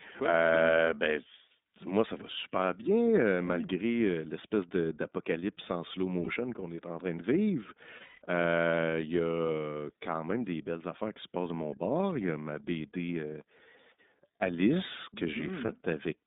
Euh, ben, moi, ça va super bien, euh, malgré euh, l'espèce d'apocalypse en slow motion qu'on est en train de vivre. Il y a quand même des belles affaires qui se passent de mon bord. Il y a ma BD Alice, que j'ai mm. faite avec